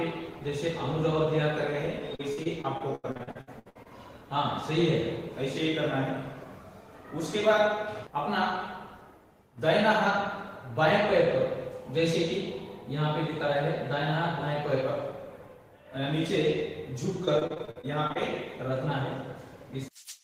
जैसे अनुज और दिया कर रहे हैं वैसे ही आपको करना है हाँ सही है ऐसे ही करना है उसके बाद अपना दायना हाथ बाएं पैर पर जैसे कि यहाँ पे दिखा रहे हैं दायना हाथ बाएं पैर पर नीचे झुककर कर यहाँ पे रखना है